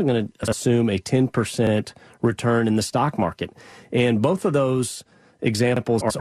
going to assume a 10% return in the stock market. And both of those examples are